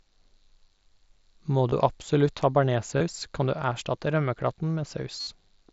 Må du absolutt ha bearnéssaus, kan du erstatte rømmeklatten med saus.